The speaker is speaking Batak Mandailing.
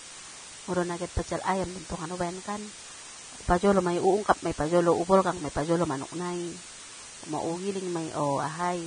molo na get pecal ayam dontongan ubaen kan pajolo mai u ungkap mei pajolo u bolgang mei pajolo manuk nai mo-ugiling mai o aha i